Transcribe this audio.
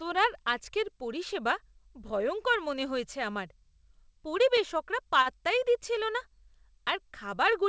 রেস্তোরাঁর আজকের পরিষেবা ভয়ঙ্কর মনে হয়েছে আমার। পরিবেশকরা পাত্তাই দিচ্ছিল না, আর খাবারগুলো